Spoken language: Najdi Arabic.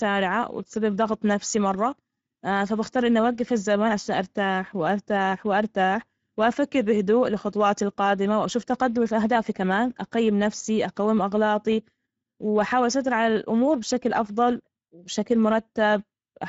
متسارعة، وتسبب ضغط نفسي مرة، فبختار إني أوجف الزمان عشان أرتاح وأرتاح وأرتاح وأفكر بهدوء لخطواتي القادمة، وأشوف تقدمي، فأهدافي كمان. أقيم نفسي أقوم أغلاطي وأحاول أسيطر على الأمور بشكل أفضل، بشكل مرتب،